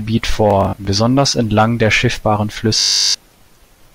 Gebiet vor, besonders entlang der schiffbaren Flüsse.